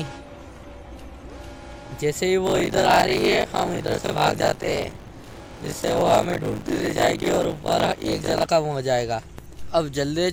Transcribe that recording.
जैसे ही वो इधर आ रही है हम इधर से भाग जाते हैं जिससे वो हमें ढूंढती रह जाएगी और ऊपर एक जना कम हो जाएगा अब जल्दी